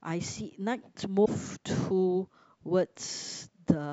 I see let's move towards the